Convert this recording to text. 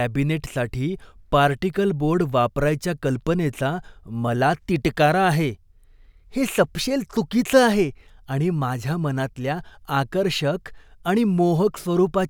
कॅबिनेटसाठी particle board वापरायच्या कल्पनेचा मला तिटकारा आहे. हे सपशेल चुकीचं आहे आणि माझ्या मनातल्या आकर्षक आणि मोहक स्वरूपाच्या